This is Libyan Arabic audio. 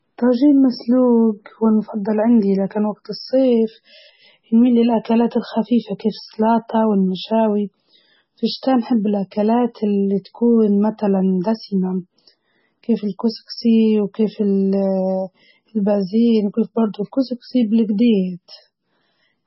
اتحب المكرونة المبكبكة، لا لا ما يختلفش ذوقي عن أوقات ثانية، بس في الشتاء بحب الأكلات التقيلة والدافية زي العصيدة، زي